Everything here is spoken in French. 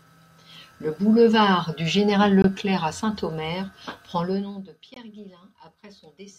Le boulevard du Général-Leclercq à Saint-Omer prend le nom de Pierre-Guillain après son décès.